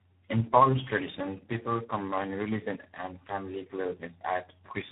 In Polish tradition, people combine religion and family closeness at